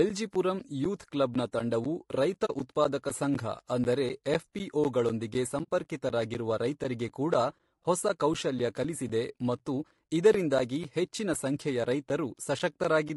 Beljipuram youth ಕ್ಲಬ್ನ ತಂಡವು, ರೈತ ಉತ್ಪಾದಕ ಸಂಘ ಅಂದರೆ, ಎಫ್ಪಿಓ ಗಳೊಂದಿಗೆ ಸಂಪರ್ಕಿತರಾಗಿರುವ ರೈತರಿಗೆ ಕೂಡಾ ಹೊಸ ಕೌಶಲ್ಯ ಕಲಿಸಿದೆ ಮತ್ತು ಇದರಿಂದಾಗಿ ಹೆಚ್ಚಿನ ಸಂಖ್ಯೆಯ ರೈತರು ಸಶಕ್ತರಾಗಿದ್ದಾರೆ.